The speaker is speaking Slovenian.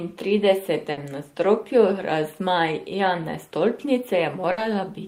sedemintridesetem nadstropju razmajane stolpnice, je morala